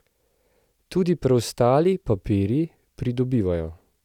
Tudi preostali papirji pridobivajo.